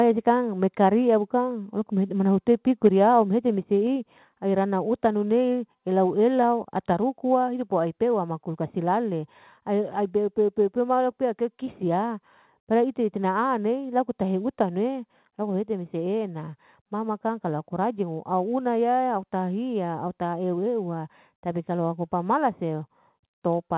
me kariya bukang loko me hete mana hutei pikuriau, hete mese'i urana utanu nei elau elau atarukuaw idopo, ai pe'wama kulkas kulkas hilale ai-ai peu peu peu peu ma laku keu kisia, padahal ite ite nahane laku tahe utanu'e laku hete mese e'ena, ma ma kang aku rajing'o unaya au tahaiya, au taha ewewa, tapi kalau aku pamalas'e